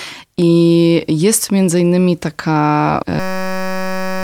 I jest między innymi taka e,